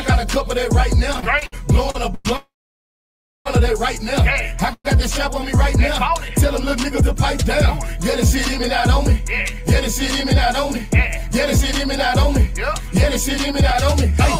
got a cup of that right now. Blowing a blunt of that right now. I got this strap on me right now. Tell them little niggas to pipe down. Yeah, this shit in me not on me. Yeah, this shit in me not on me. Yeah, this shit in me not on me. Yeah, this shit in me not